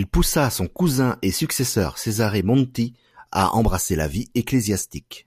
poussa son cousin et successeur Cesare Monti à embrasser la vie ecclésiastique.